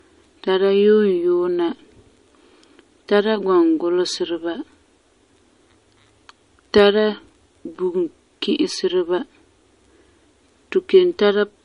tara yuunyuuna, tara gɔngulesereba, tara bugum ki'isereba. Tu kelum tara